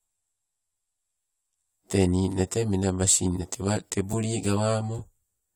Tee ninna tee menabasin nna tewa tebuli gawamo,